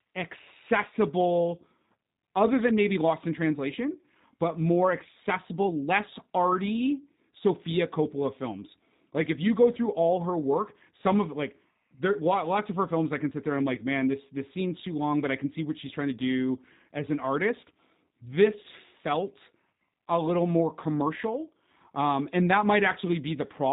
accessible, other than maybe Lost in Translation, but more accessible, less arty Sofia Coppola films. Like if you go through all her work, some of like there lots of her films I can sit there and I'm like, man, this this scene's too long, but I can see what she's trying to do as an artist. This felt a little more commercial, um, and that might actually be the problem.